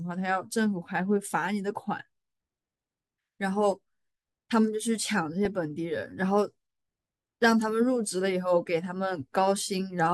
话，他要政府还会罚你的款，然后他们就去抢这些本地人，然后让他们入职了以后给他们高薪，然